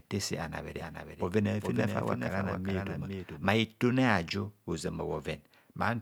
atese anabhere bhoven afenana fa gwo akarana bhaetoma ma itune aju ozama bhoven ma nta